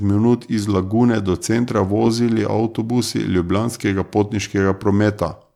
minut iz Lagune do centra vozili avtobusi Ljubljanskega potniškega prometa.